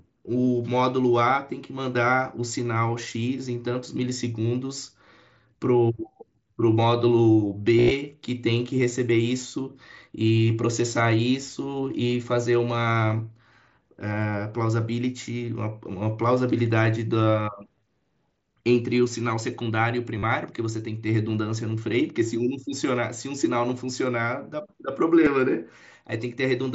o módulo A tem que mandar o sinal X em tantos milissegundos pro, pro módulo B, que tem que receber isso e processar isso e fazer uma ah, plausibility, uma, uma plausibilidade da, entre o sinal secundário e o primário, porque você tem que ter redundância no freio, porque se um não funcionar, se um sinal não funcionar, dá, dá problema, né? Aí tem que ter